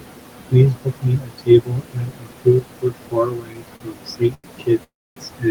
Please book me a table at a food court faraway from Saint Kitts and Nevis.